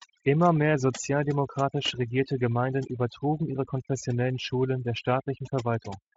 Immer mehr sozialdemokratisch regierte Gemeinden übertrugen ihre konfessionellen Schulen der staatlichen Verwaltung.